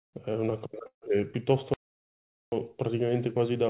È una cosa che piuttosto sono praticamente quasi da